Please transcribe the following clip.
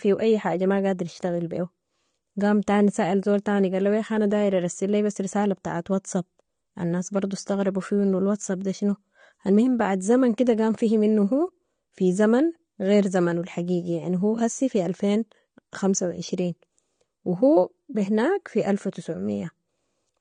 فيهو اي حاجة ما قادر يشتغل بيهو، قام تاني سأل زول تاني قال ليهو ياخي انا داير ارسل لي بس رسالة بتاعة واتساب، الناس برضو استغربوا فيهو انو الواتساب ده شنو، المهم بعد زمن كده قام فهم انو هو في زمن غير زمنو الحقيقي يعني هو هسي في الفين و خمسة و عشرين و هو بهناك في الف وتسعمية.